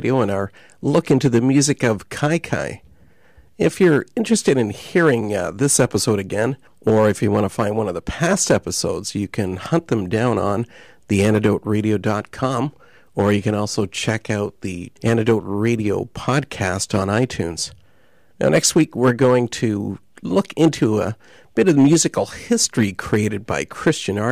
Radio and our look into the music of Kye Kye. If you're interested in hearing uh, this episode again, or if you want to find one of the past episodes, you can hunt them down on theantidoteradio.com, or you can also check out the Antidote Radio podcast on iTunes. Now, next week, we're going to look into a bit of the musical history created by Christian